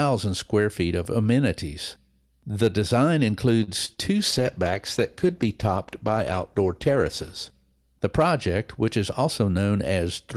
square feet of amenities. The design includes two setbacks that could be topped by outdoor terraces. The project, which is also known as